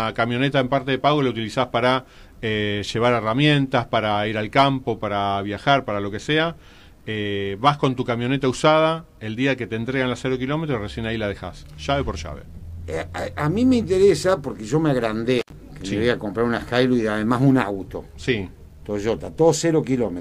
camioneta en parte de pago, la utilizás para eh, llevar herramientas, para ir al campo, para viajar, para lo que sea. Eh, vas con tu camioneta usada, el día que te entregan la cero kilómetros, recién ahí la dejas, llave por llave. Eh, a, mí me interesa, porque yo me agrandé, que voy a comprar una Hilux y además un auto. Sí. Toyota, todo cero kilómetros.